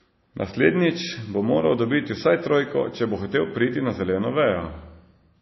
Naslednjič bo moral dobiti vsaj trojko, če bo hotel priti na zeleno vejo.